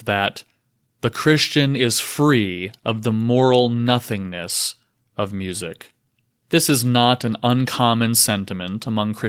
that the Christian is free of the moral nothingness of music. This is not an uncommon sentiment among